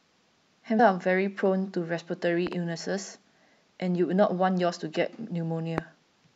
hamsters are very prone to respiratory illnesses and you would not want yours to get pneumonia